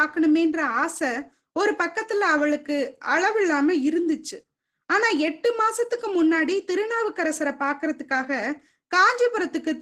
பார்க்கணுமேன்ற ஆசை ஒரு பக்கத்துல அவளுக்கு அளவில்லாம இருந்துச்சு ஆனா எட்டு மாசத்துக்கு முன்னாடி திருநாவுக்கரசரை பாக்குறதுக்காக காஞ்சிபுரத்துக்கு